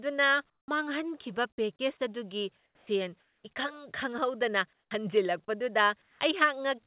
ꯑꯗꯨꯅ ꯃꯥꯡꯍꯟꯈꯤꯕ ꯄꯦꯀꯦꯖ ꯑꯗꯨꯒꯤ ꯁꯦꯟ ꯏꯈꯪ ꯈꯪꯍꯧꯗꯅ ꯍꯟꯖꯤꯜꯂꯛꯄꯗꯨꯗ ꯑꯩꯍꯥꯛ ꯉꯛꯈꯤ